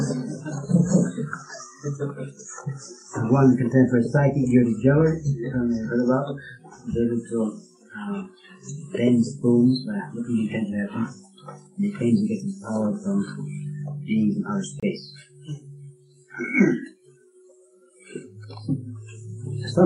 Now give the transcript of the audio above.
one contend for psychic Uri Geller, You the heard about, David to uh, bend spoons by looking intently at them, and he claims he gets his power from of beings in outer space. Some